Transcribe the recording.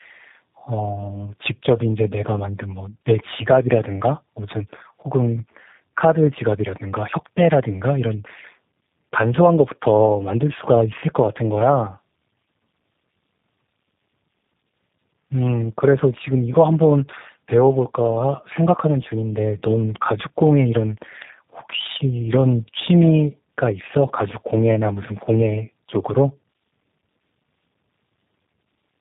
어 직접 이제 내가 만든 뭐 내 지갑이라든가 무슨 혹은 카드 지갑이라든가 혁대라든가 이런 간소한 것부터 만들 수가 있을 것 같은 거야. 음 그래서 지금 이거 한번 배워볼까 생각하는 중인데 넌 가죽공예 이런 혹시 이런 취미가 있어? 가죽 공예나 무슨 공예 쪽으로?